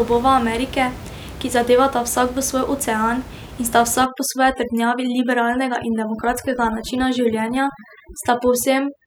robova Amerike, ki zadevata vsak v svoj ocean in sta vsak po svoje trdnjavi liberalnega in demokratskega načina življenja, sta povsem